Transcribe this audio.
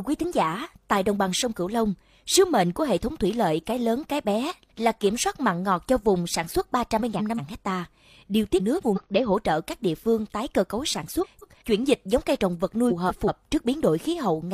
quý thính giả, tại đồng bằng sông Cửu Long, sứ mệnh của hệ thống thủy lợi cái lớn cái bé là kiểm soát mặn ngọt cho vùng sản xuất 350.000 hecta, điều tiết nguồn nước để hỗ trợ các địa phương tái cơ cấu sản xuất, chuyển dịch giống cây trồng vật nuôi phù hợp trước biến đổi khí hậu ngày